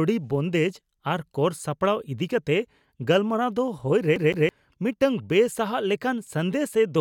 ᱠᱟᱶᱰᱤ bandage ᱟᱨ ᱠᱚᱨ ᱥᱟᱯᱲᱟᱣ ᱤᱫᱤ ᱠᱟᱛᱮ ᱜᱟᱞᱢᱟᱨᱟᱣ ᱫᱚ ᱦᱚᱭ ᱨᱮ ᱢᱤᱫᱴᱟᱝ ᱵᱮᱼᱥᱟᱦᱟᱜ ᱞᱮᱠᱟᱱ ᱥᱟᱸᱫᱮᱥ ᱮ